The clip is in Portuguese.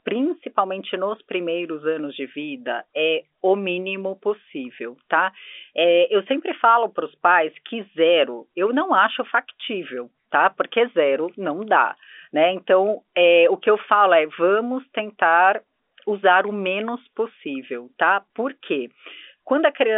principalmente nos primeiros anos de vida, é o mínimo possível, tá? É, eu sempre falo para os pais que zero eu não acho factível, tá? Porque zero não dá, né? Então, é, o que eu falo é vamos tentar usar o menos possível, tá? Por quê? Quando a